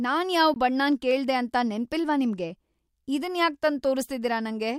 ನಾನ್ ಯಾವ್ ಬಣ್ಣನ್ ಕೇಳ್ದೆ ಅಂತ ನೆನ್ಪಿಲ್ವಾ ನಿಮ್ಗೆ? ಇದನ್‌ ಯಾಕ್‌ ತಂದ್‌ ತೋರಿಸ್ತಿದೀರ ನಂಗೆ?